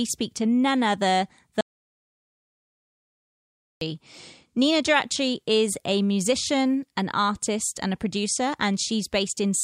speak to none other than Nina Girachi is a musician, an artist, and a producer, and she's based in